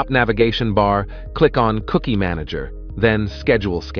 navigation bar, click on Cookie Manager, then Schedule